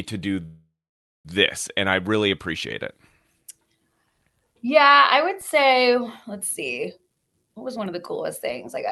to do this and I really appreciate it? Yeah, I would say, let's see. What was one of the coolest things I